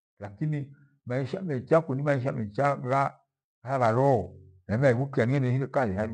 mecha thabaroo nairima nibhuko nihire kathi rairimanyi